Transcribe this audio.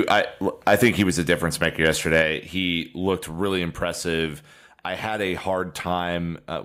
I I think he was a difference maker yesterday. He looked really impressive. I had a hard time uh,